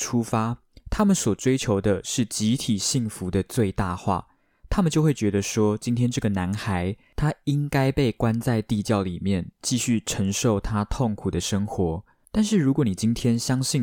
出发，他们所追求的是集体幸福的最大化。他们就会觉得说，今天这个男孩他应该被关在地窖里面，继续承受他痛苦的生活。但是，如果你今天相信